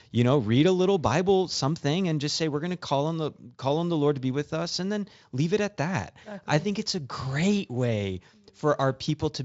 You know, read a little Bible, something, and just say we're going to call on the call on the Lord to be with us, and then leave it at that. Exactly. I think it's a great way for our people to